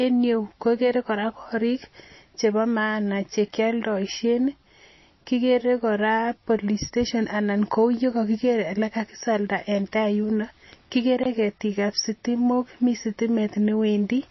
en iyeyu kegere kora korik Cheba maana chekyaldaishen kigere kora polisteshon olekakisalda yuno kigere ketik ab sitimok mi stimet newendi